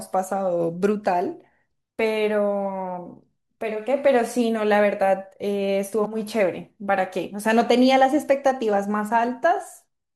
pasado brutal. Pero, pero qué, pero sí, no, la verdad, eh, estuvo muy chévere. ¿Para qué? O sea, no tenía las expectativas más altas,